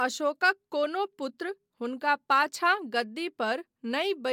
अशोकक कोनो पुत्र हुनका पाछाँ गद्दीपर नहि